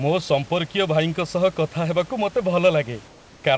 ମୋ ସମ୍ପର୍କୀୟ ଭାଇଙ୍କ ସହ କଥା ହେବାକୁ ମୋତେ ଭଲଲାଗେ,